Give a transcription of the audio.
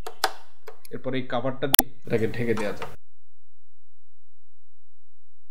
এরপরে এই কাভারটা এটাকে ঢেকে দেওয়া যায়